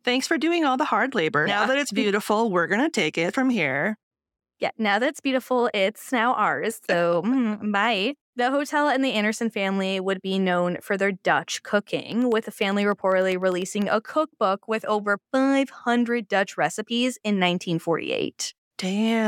Thanks for doing all the hard labor. Now that it's beautiful, we're going to take it from here. Yeah, now that it's beautiful, it's now ours. So, mm, bye. The hotel and the Anderson family would be known for their Dutch cooking, with the family reportedly releasing a cookbook with over 500 Dutch recipes in 1948.